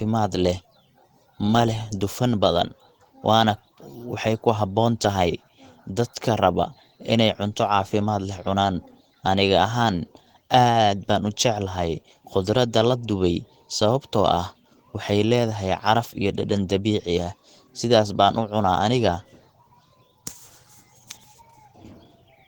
cafimaad leh, maleh dufan badan waxaayna ku haboon tahay dadka raba ineey cunto cafimaad leh cunaan, aniga ahaan aad ayaan ujeclahay qudaarta ladube, sababta oo ah waxaay ledahay caraf iyo dadan dabiici ah, sidaas baan ucunaa aniga.